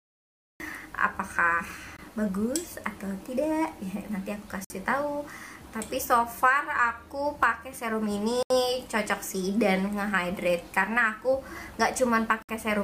Apakah bagus atau tidak? Ya, nanti aku kasih tahu tapi so far aku pakai serum ini cocok sih dan ngehydrate karena aku nggak cuman pakai serum